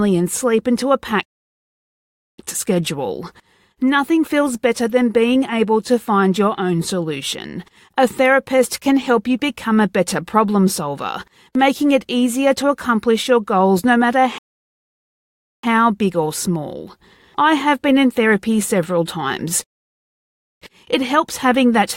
and sleep into a packed schedule. Nothing feels better than being able to find your own solution. A therapist can help you become a better problem solver, making it easier to accomplish your goals no matter how big or small. I have been in therapy several times. It helps having that